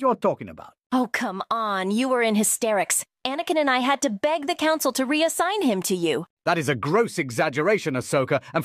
you're talking about. Oh, come on. You were in hysterics. Anakin and I had to beg the Council to reassign him to you. That is a gross exaggeration, Ahsoka, and